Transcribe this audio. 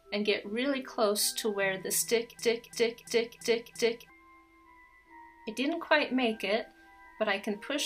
and get really close to where the stick I didn't quite make it, but I can push